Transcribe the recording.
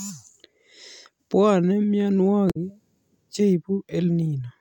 Bwone mienwokik che ibu EL Nino